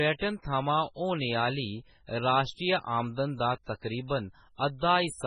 पर्यटन थमां होने आह्‌‌‌ली राश्ट्री आमदन दा तकरीबन अद्धा हिस्सा